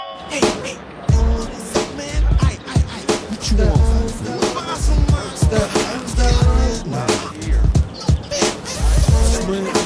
Hey, hey, what is it, man? I, I, I, what you want? Not